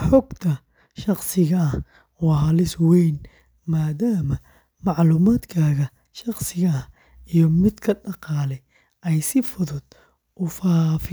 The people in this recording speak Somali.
xogta shaqsiga ah waa halis weyn, maadaama macluumaadkaaga shaqsiga ah iyo midka dhaqaale ay si fudud u faafi